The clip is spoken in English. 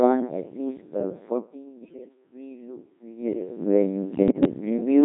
grant at least a fourteen day free look period where you can review